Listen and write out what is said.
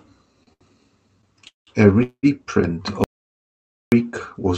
A reprint of Shriek was